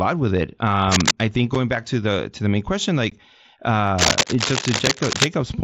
lot with it um, i think going back to the to the main question like uh, just to Jacob, jacob's